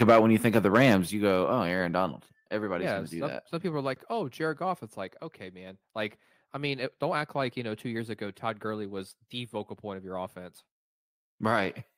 about when you think of the Rams? You go, oh, Aaron Donald. Everybody's yeah, going to do some, that. Some people are like, oh, Jared Goff. It's like, okay, man. Like, I mean, it, don't act like you know. Two years ago, Todd Gurley was the focal point of your offense. Right.